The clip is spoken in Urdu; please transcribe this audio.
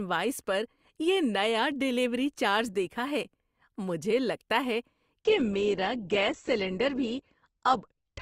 انوائس پر یہ نیا ڈیلیوری چارج دیکھا ہے۔ مجھے لگتا ہے کہ میرا گیس سلنڈر بھی اب